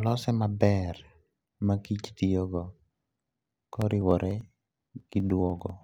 Olose maber ma kich tiyogo koriwore gi duogo.